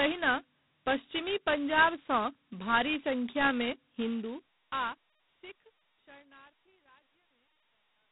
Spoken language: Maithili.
तहिना पश्चिम पंजाबसँ भारी संख्यामे हिन्दू आ सिख शरणार्थी राज्यमे अयलाह।